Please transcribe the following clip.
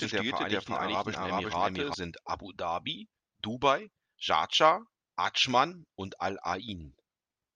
Städte der Vereinigten Arabischen Emirate sind Abu Dhabi, Dubai, Schardscha, Adschman und Al-Ain.